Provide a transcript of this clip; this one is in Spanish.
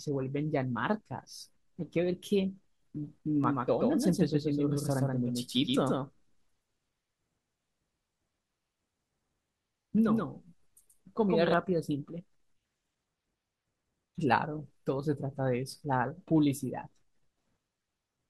se vuelven ya marcas. Hay que ver que McDonald's empezó siendo un restaurante muy chiquito. No, comida rápida, simple. Claro, todo se trata de eso, la publicidad.